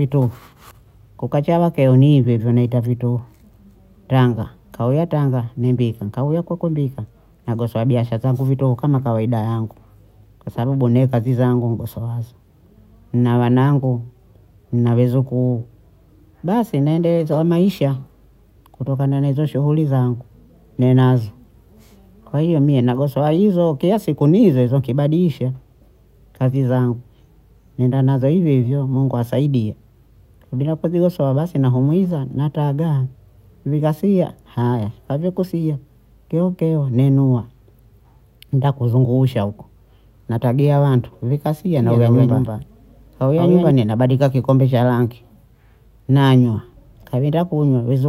vituhu kukicha wakeo ni hivyo hivyo naita vituhu tanga, kauya tanga nimbika kauya kukumbika nagosowa biashaya zangu vituhu kama kawaida yangu kwa sababu ne kazi zangu nigosoazo, nna wanangu, nna vizukuu, basi naendeleza aho Maisha kutokana na hizo shughuli zangu nnazo, kwa hiyo mie nagosowa hizo kiya siku ni hizo hizo nkibadiyisha kazi zangu, naenda nazo hivyohivyo Mungu asaidia, nkabinda kuzigosowa basi nahumwiza nataga, zikafia haya hazikufia keokeo nainua naenda kuzunguusha huko, na tabia wantu zikasia nauya nyumbani, kauya nyumbani nabadika kikombe cha rangi nanywa, nkabinda kunywa wezukuu